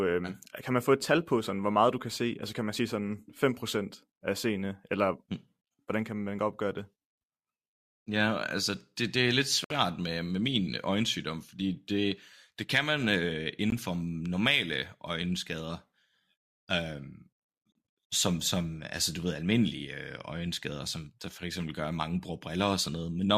øh, ja. kan man få et tal på, sådan, hvor meget du kan se? Altså kan man sige sådan 5% af scene, eller hmm. hvordan kan man opgøre det? Ja, altså det, det er lidt svært med, med min øjensygdom, fordi det, det kan man øh, inden for normale øjenskader, øh, som, som altså du ved, almindelige øh, øjenskader, som der for eksempel gør, at mange bruger briller og sådan noget. Men når